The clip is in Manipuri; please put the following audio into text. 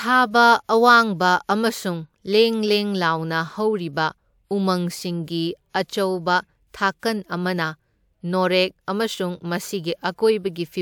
ꯑꯊꯥꯕ ꯑꯋꯥꯡꯕ ꯑꯃꯁꯨꯡ ꯂꯦꯡ ꯂꯦꯡ ꯂꯥꯎꯅ ꯍꯧꯔꯤꯕ ꯎꯃꯪꯁꯤꯡꯒꯤ ꯑꯆꯧꯕ ꯊꯥꯀꯟ ꯑꯃꯅ ꯅꯣꯔꯦꯛ ꯑꯃꯁꯨꯡ ꯃꯁꯤꯒꯤ ꯑꯀꯣꯏꯕꯒꯤ